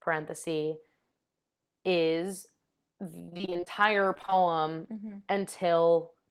parenthesis, is the entire poem mm-hmm. until